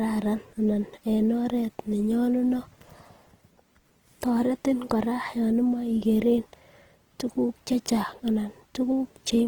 kararan anan en oret nenyolunot. Toretin kora yon imoche igeren tuguk che chang anan tuguk che